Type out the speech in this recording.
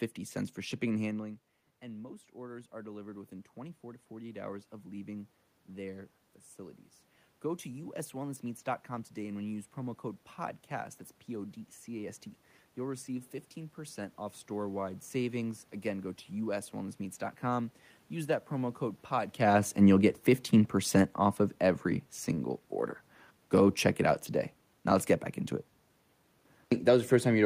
for shipping and handling, and most orders are delivered within 24 to 48 hours of leaving their facilities. Go to uswellnessmeats.com today and when you use promo code podcast, that's P O D C A S T, you'll receive 15% off store wide savings. Again, go to uswellnessmeats.com, use that promo code podcast, and you'll get 15% off of every single order. Go check it out today. Now let's get back into it. That was the first time you'd